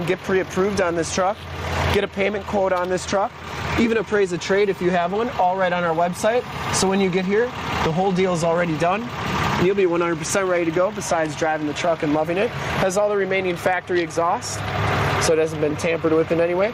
get pre approved on this truck, get a payment quote on this truck, even appraise a trade if you have one, all right on our website. So when you get here, the whole deal is already done. And you'll be 100% ready to go besides driving the truck and loving it. Has all the remaining factory exhaust, so it hasn't been tampered with in any way.